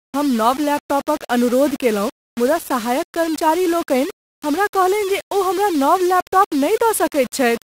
हम नव लैपटॉपक अनुरोध कयलहुँ मुदा सहायक कर्मचारी लोकनि हमरा कहलनि जे ओ हमरा नव लैपटाप नहि दऽ सकैत छथि।